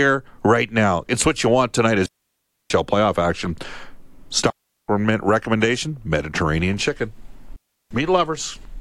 right now. It's what you want tonight as NHL playoff action. Stauffer recommend, recommendation Mediterranean chicken. Meat lovers.